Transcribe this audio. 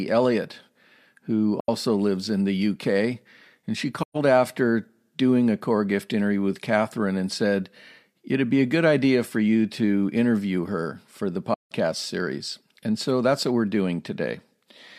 Elliott, who also lives in the UK, and she called after doing a Core Gift interview with Catherine and said, It'd be a good idea for you to interview her for the podcast series. And so that's what we're doing today.